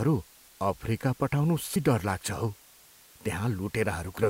Africa पठाउनु डर लाग्छ हौ। त्यहाँ लुटेराहरूको रगरगी